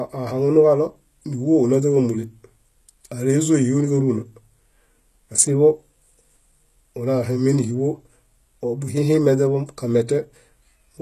Ahaŋunuġalo níɦuo onaźaġamuli aeleeo éɦio níkáruna yasiḃo, onahemi níɦuo, obuhihimeźeḃom kamete,